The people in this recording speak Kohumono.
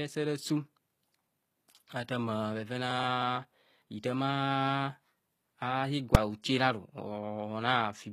re saa rasum, athamaa bheven a itham a higwa hocha ra ru ho nana afi